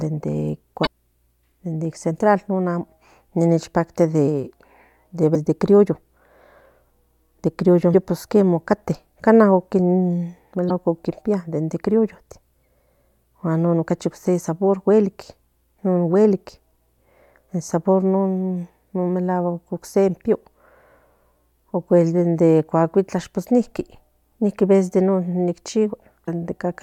dende den dic central no. Amo ne nichpactia den de de veces de crioyotin de crioyo pío pos quema ocate cana melahuac okinpia dede crioyotin huan non ocachi ocse sabor huelic non huelic in sabor non melahuac ocse in pío ocuel den den cuacuitlax pos niki niki aveces de non nic chihua